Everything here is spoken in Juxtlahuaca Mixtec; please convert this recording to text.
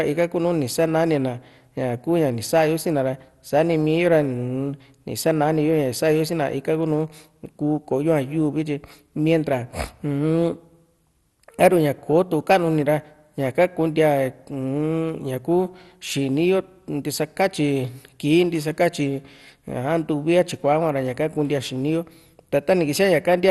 ika kuunu ni sanani na ñaku ña ni sa´a yo sina ra sa´ni mii yo ra u-n isanani yo ña nisayo sii na ika ku´nú ku koo´yo ña yuvi tyi mientra uu-n Aa´ruña kò´o tukanu ni ra ñaka kuntía uu-m ñaku xini yo ntisakatyi kii ntisakatyi a ntuvi a tyíkua hua ra ñaka kuntí a xini yo tata ni kísia ñaka ntia